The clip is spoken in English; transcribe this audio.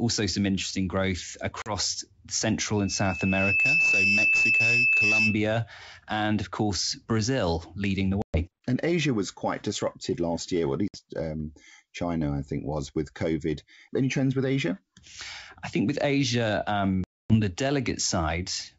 also some interesting growth across Central and South America. So Mexico, Colombia, and of course, Brazil leading the way. And Asia was quite disrupted last year, or at least um, China, I think, was with COVID. Any trends with Asia? I think with Asia, um, the delegate side,